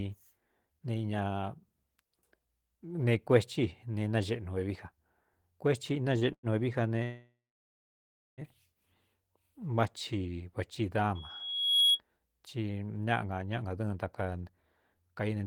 neña ne kueti ne inaxeꞌnu vevií ja kuétsi ináxeꞌnu vevií ja ne váꞌchi vachi dama ci naꞌa na ñáꞌ ngadɨ́ɨn ta ka kaine